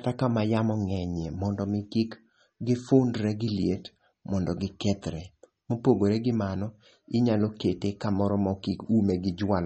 kata kama yamo ng'enyie mondo mi kik gifundre gi liet mondo gikethre. Mopogore gi mano ,inyalo kete kamoro mok iume gi jwala